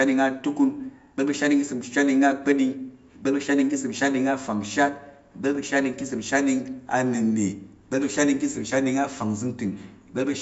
shatɗing atukun. ìgba̱l pa̱ ìshatɗing ka̱ ìsəm shatɗing akpa̱ɗing. ìgba̱l pa̱ ìshatɗing ka̱ ìsəm shatɗing afangshat. ìgba̱l pa̱ ìshatɗing ka̱ ìsəm shatɗing anənna̱. ìgba̱l pa̱ ìshatɗing ka̱ ìsəm shatɗing afangzəngtəng. ìgba̱l pa̱